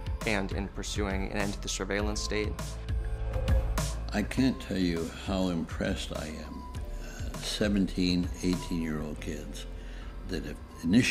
and in pursuing an end to the surveillance state. I can't tell you how impressed I am. Uh, 17, 18-year-old kids that have